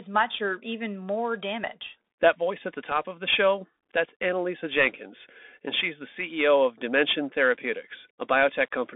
as much or even more damage. That voice at the top of the show, that's Annalisa Jenkins, and she's the CEO of Dimension Therapeutics, a biotech company